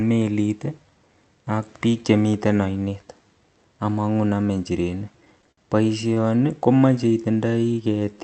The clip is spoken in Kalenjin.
melit ii ak biik chemiten ainet, amang'u name njerenik. Boisioni komache itindei ketik